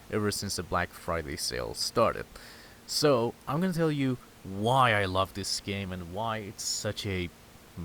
ever since the Black Friday sale started. So, I'm going to tell you why I love this game and why it's such a